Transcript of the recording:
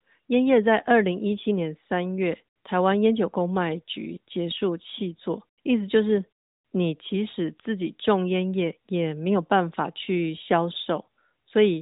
烟叶在二零一七年三月，台湾烟酒公卖局结束弃作，意思就是你即使自己种烟叶，也没有办法去销售，所以